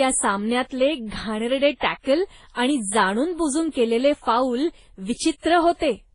त्या सामन्यातले घाणेरडे टॅकल आणि जाणूनबुजून केलेले फाऊल विचित्र होते.